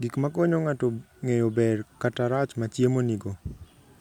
Gik makonyo ng'ato ng'eyo ber kata rach ma chiemo nigo.